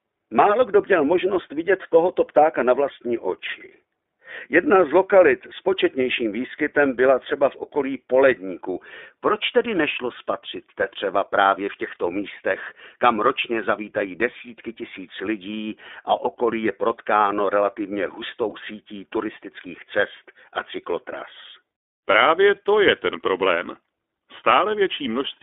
Málo kdo měl možnost vidět tohoto ptáka na vlastní oči. Jedna z lokalit s početnějším výskytem byla třeba v okolí Poledníku. Proč tedy nešlo spatřit tetřeva právě v těchto místech, kam ročně zavítají desítky tisíc lidí a okolí je protkáno relativně hustou sítí turistických cest a cyklotras? Právě to je ten problém. Stále větší množství